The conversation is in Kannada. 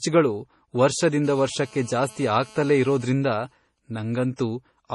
ಖರ್ಚ್ಗಳು ವರ್ಷದಿಂದ ವರ್ಷಕ್ಕೆ ಜಾಸ್ತಿ ಆಗ್ತಲೇ ಇರೋದ್ರಿಂದ ನಂಗಂತೂ